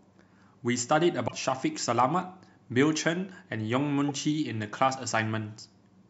we studied about Shaffiq Selamat Bill Chen and Yong Mun Chee in the class assignment